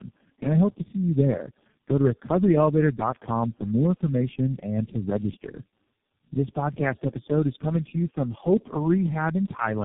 and I hope to see you there. Go to recoveryelevator.com for more information and to register. This podcast episode is coming to you from Hope Rehab in Thailand,